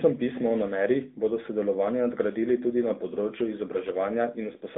pisma o nameri bodo sodelovanje nagradili tudi na področju izobraževanja in